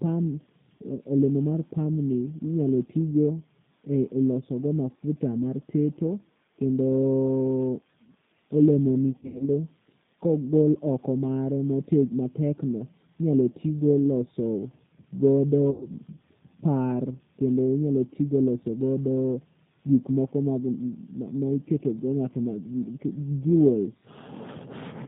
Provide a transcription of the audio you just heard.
pam, olemo mar pam ni inyalo tigo e loso go mafuta mar teto. Kendo olemoni kendo kogol oko mare matekno inyalo tigo loso godo par, kendo inyalo tigo loso godo gik moko mag maiketogo ng'at ma jewels.